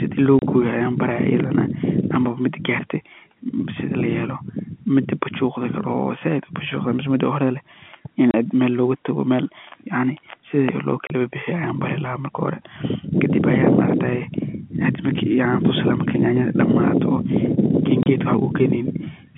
layelo ,sidha loo goyoo mida garte ,mida zaid u bujugde ,sidha loo kala bixiyo ayan bari lahaa, sidhaa gedka